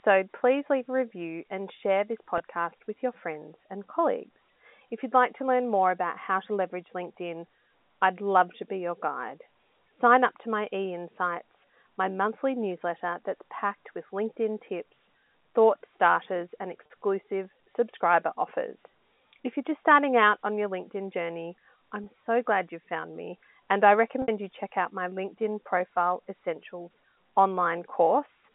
episode, please leave a review and share this podcast with your friends and colleagues. If you'd like to learn more about how to leverage LinkedIn, I'd love to be your guide. Sign up to my e-insights, my monthly newsletter that's packed with LinkedIn tips, thought starters, and exclusive subscriber offers. If you're just starting out on your LinkedIn journey, I'm so glad you've found me, and I recommend you check out my LinkedIn Profile Essentials online course.